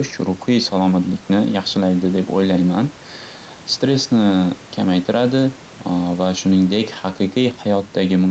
ruhiy salomatlikni yaxshilaydi deb o'ylayman. Stresni kamaytiradi va shuningdek haqiqiy hayotdagi